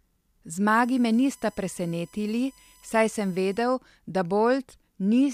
Zmagi me nista presenetili, saj sem vedel, da Bolt ni